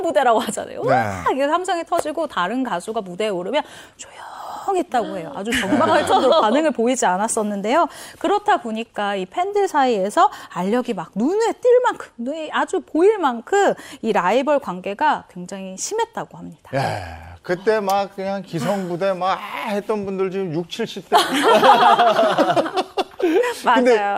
하잖아요. 와 네. 이게 함성이 터지고 다른 가수가 무대에 오르면 조용. 했다고 해요. 아주 정방할 네. 정도로 반응을 보이지 않았었는데요. 그렇다 보니까 이 팬들 사이에서 알력이 막 눈에 띌 만큼, 눈에 아주 보일 만큼 이 라이벌 관계가 굉장히 심했다고 합니다. 예. 그때 막 그냥 기성부대 막 했던 분들 지금 6, 70대. 근데 맞아요.